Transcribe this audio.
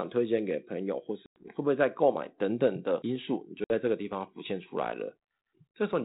推荐给朋友，或是你会不会在购买等等的因素，你就在这个地方浮现出来了。这时候你